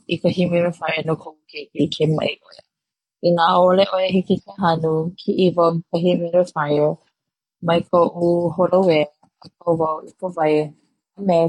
i ka humidifer no koʻu keiki ke maʻi ʻoia ina ʻaʻole hiki ia ia ke hanu kiʻi wau i ka humidifer ma koʻu holoe a kau wau i ka wai me